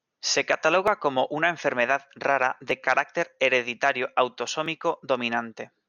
Se cataloga como una enfermedad rara de carácter hereditario autosómico dominante.